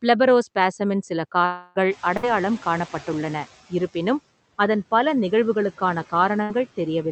பிளெபரோஸ்பாஸமின் சில காரணங்கள் அடையாளம் காணப்பட்டுள்ளன; இருப்பினும், அதன் பல நிகழ்வுகளுக்கான காரணங்கள் தெரியவில்லை.